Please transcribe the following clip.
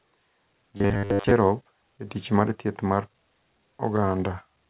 Jahera Cherop, jatich mar thieth mar oganda